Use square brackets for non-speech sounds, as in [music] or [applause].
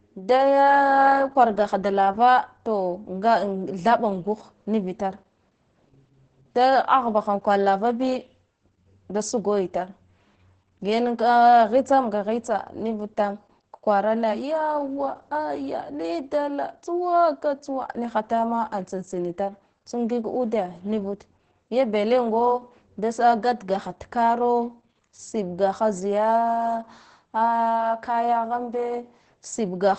Da ya kwargaha da lava to gathaɓa an guh nivitar da ahbaha kwara tava bi da sugo itar yau ka hitsam ga hi tsanuvude tam kwarane [hesitation] yas ayya nidalla tsuwa ga tsuwa liha tam a tsana tsna itar tsa ngiga ude nirud, ya belengo dasa gat gaha takro sighazai ya kayaha ambe siggha